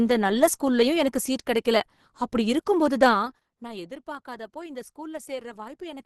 எந்த நல்ல ஸ்கூல்லையும் எனக்கு சீட் கிடைக்கல, அப்படி இருக்கும்போது தான் நான் எதிர்பாக்காதப்போ இந்த ஸ்கூல்ல சேருற வாய்ப்பு எனக்கு